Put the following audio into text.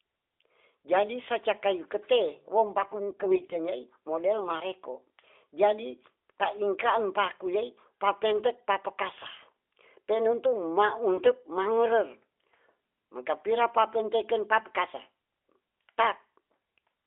jadi saca kayu ketei womgpaku kewite'yei model mahekko jadi ta'ingka'a pakuye'i papente'papakasa penuntu'uma ma ungtu'mangurer wokapire papenteken pa'p pakassa pa